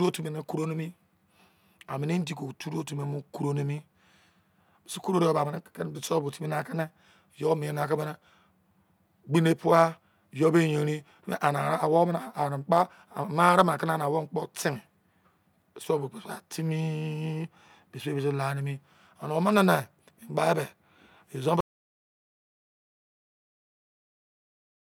timi ne o koro ni amene indi koro nini si koro de ba amene bo timi na ke ne yo mien ne gbi ne tuwa iyo be erein a wobo ne ane gba ane arema ka na awobo kpo ten mise yo kpo me bra timi mis erein la miene an omene ne e gba be izon bo